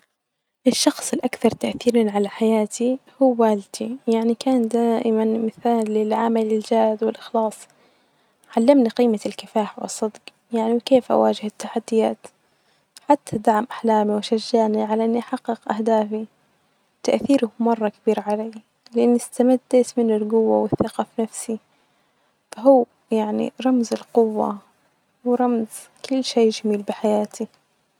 أحيانا أشتغل علي مشروع يتعلق بتطوير محتوي تعليمي أشعر يعني بحماس تجاهه لأنه يهدف إلي مساعدة الناس أنهم يتعلمون مهارات جديدة ويحققون بعد أهدافهم وأحلامهم، أحب فكرة إني أكون جزء من رحلة تعلم الآخرين وهذا الشئ بيخليني أشعر أنه بيكون له تأثير إيجابي علي المجتمع، في المستقبل أو في وقتنا الحاظر.